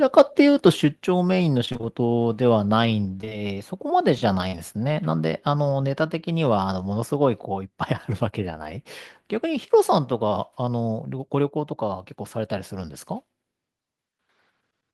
らかっていうと出張メインの仕事ではないんで、そこまでじゃないんですね。なんで、あの、ネタ的には、あの、ものすごい、こう、いっぱいあるわけじゃない。逆にヒロさんとか、あの、旅ご旅行とか結構されたりするんですか